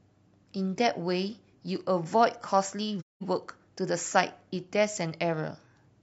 in that way you avoid costly rework to the site it there's an error